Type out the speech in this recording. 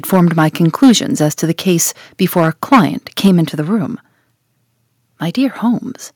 formed my conclusions as to the case before a client came into the room. My dear Holmes,